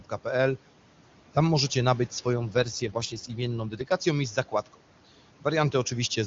Tam możecie nabyć swoją wersję właśnie z imienną dedykacją i z zakładką. Warianty oczywiście